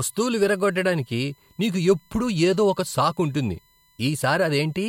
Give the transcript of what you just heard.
వస్తువులు విరగ్గొట్టడానికి నీకు ఎప్పుడూ ఏదో ఒక సాకు ఉంటుంది. ఈ సారి అదేంటి?